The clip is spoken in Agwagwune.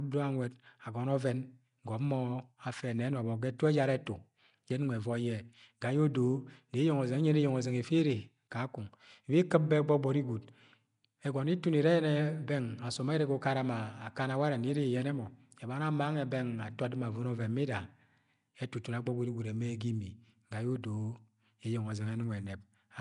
dọng anwẹd, agọnọ ọvẹn, gọm mọ afẹ neni ọbọ ga ẹtu ejara ẹtu yẹ ẹnọng ẹvọi. Ga yẹ odọ nẹ nyẹnẹ eyeng ọzẹng ẹfẹ are, be ik̵ip je gbọgbori gwud, ẹgọnọ yẹ itun irẹ yenẹ bẹng asọm ba arre ga ukara ma akana warẹ nẹ iri iyẹnẹ mọ abani yẹ amẹ gangẹ dudu atọ od̵im avono ọvẹn yida. Ẹtutun nwẹ gwud ẹmẹ yẹ ga imi ga yẹ odo eyeng ọzẹng ẹnọngẹ ẹnẹb.